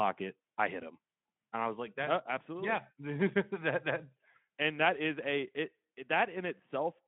pocket, I hit him. And I was like, that uh, absolutely, yeah, that that, and that is a it that in itself